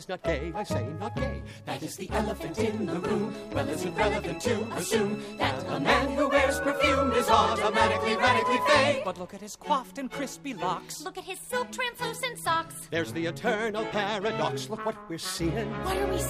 not gay, I say not gay. That is the elephant in the room. Well, is it relevant to assume that a man who wears perfume is automatically radically fake? But look at his coiffed and crispy locks. Look at his silk translucent socks. There's the eternal paradox. Look what we're seeing. What are we